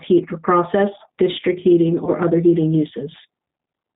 heat for process, district heating or other heating uses.